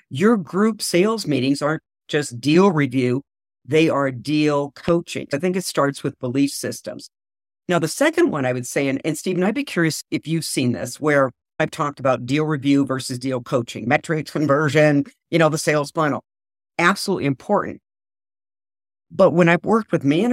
Your group sales meetings aren't just deal review they are deal coaching. I think it starts with belief systems. Now, the second one I would say, and, and Steven, I'd be curious if you've seen this, where I've talked about deal review versus deal coaching, metrics, conversion, you know, the sales funnel. Absolutely important. But when I've worked with